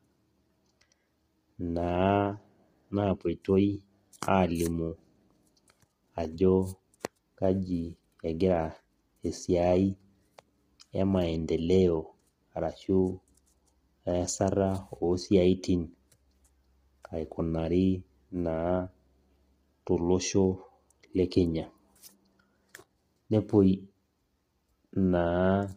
naa naapuoitai alimu ajo kji egira esiai e maendeleo ashu easta o isiaitin aikunaari naa tolosho le Kenya. Nepuoi naa